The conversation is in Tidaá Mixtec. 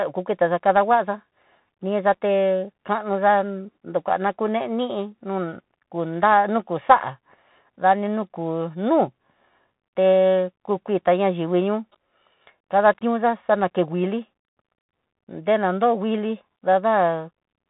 kuketa ta kadanguaxa nixate kando dan dukana kuné nii un kundano ko xa'á dani no ku nuú, hé ku kuitá nayivii ñoo kanatonxa xanaké nguili té nandó nguili, dada